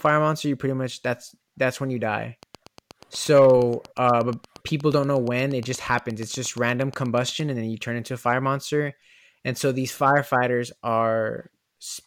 fire monster, you pretty much that's that's when you die. So, uh, but people don't know when it just happens. It's just random combustion, and then you turn into a fire monster. And so these firefighters are